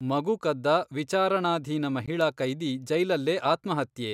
ಮಗು ಕದ್ದ ವಿಚಾರಣಾಧೀನ ಮಹಿಳಾ ಕೈದಿ ಜೈಲಲ್ಲೇ ಆತ್ಮಹತ್ಯೆ.